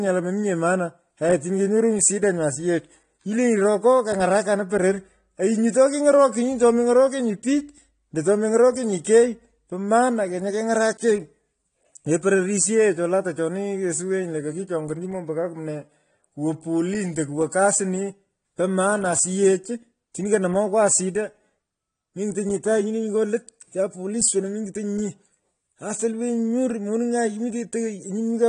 lo mominye maana aya otino kenyorunyi shida nyo asiyech ilenyi roko keng’arakanin poror ayi nyu ate kiny’orokinyi tomeny’orokenyi nye pich ando tomeny’oroknye kei. Po maana kanya keny’arak kei. Le pororis yee cho lata choni kesuwenyi lo kokichongonchi mombo kaa kumnee kuwa poly ando kuwo kasi nee. po maana asiyech otini nomokwaa shida. Menyitenyi nyee tagh nyile nyi nyo lot chan polis wono meny’tenyinye. aa solwe nyu nyoru moning’ai kimitenyi toghoi anyi mi ka